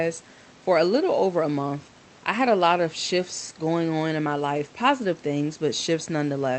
for a little over a month. I had a lot of shifts going on in my life, positive things, but shifts nonetheless.